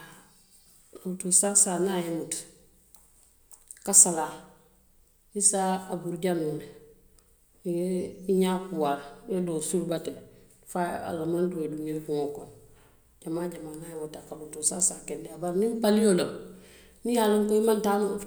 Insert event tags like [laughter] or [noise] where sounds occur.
Lootoo saasaa niŋ a ye i muta, kasalaa i se a buruja noo le, i ye i ñaa kuu a la, i ye doo suruba teŋ jamaa jamaa fo a la mantoo ye duŋ i kuŋo kono jamaa jamaa niŋ [unintelligible] a lootoo saasaa kendeyaa le bari palio loŋ, miŋ ye a loŋ i maŋ taa noo